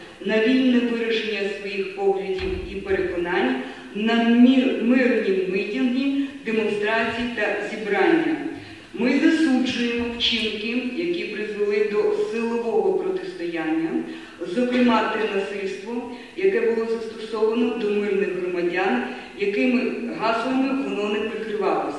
на вільне вираження своїх поглядів і переконань, на мирні митінги, демонстрації та зібрання. Ми засуджуємо вчинки, які призвели до силового протистояння, зокрема те насильство, яке було застосовано до мирних громадян, якими гаслами